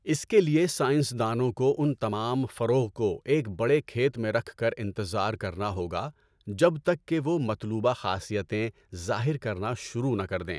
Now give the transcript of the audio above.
اس کے لیے سائنسدانوں کو اُن تمام فروع کو ایک بڑے کھیت میں رکھ کر انتظار کرنا ہوگا جب تک کہ وہ مطلوبہ خاصیتیں ظاہر کرنا شروع نہ کر دیں۔